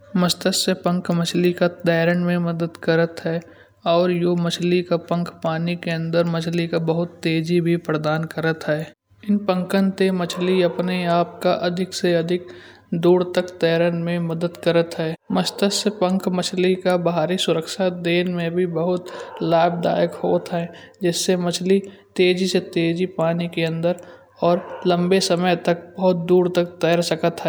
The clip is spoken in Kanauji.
मस्तीक से पंख मछले का तैरन में मदद करत है। और यह मछले का पंख पाने के अंदर मछली का बहुत तेजी भी प्रदान कराता है। इन पंखन ते मछले अपने आप का अधिक से अधिक दूर तक तैरन में मदद करत है। मस्तीक से पंख मछले का भारी सुरक्षा देन में भी बहुत लाभदायक होत है। जिससे मछले तेजी से तेजी पानी के अंदर और लंबे समय तक बहुत दूर तक तैर सकत